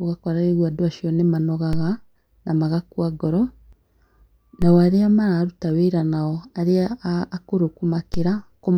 Ũgakora rĩu andũ acio nĩmanogaga na magakua ngoro nao arĩa mararuta wĩra nao arĩa akũrũ kũmakĩra